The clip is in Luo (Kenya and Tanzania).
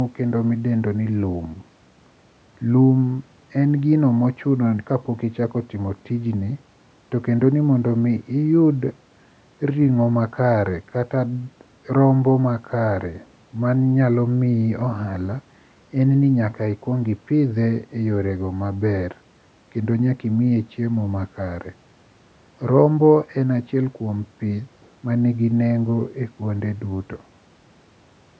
kendo midendo ni lum. Lum en gino mochuno kapok ichako timo tijini to kendo ni mondo mi iyud ring'o makare kata rombo makare manyalo miyi ohala en ni nyaka ikuong ipidhe eyorego maber kendo nyala imiye chiemo makare. Rombo en achiel kuom pith man gi nengo e kuonde duto.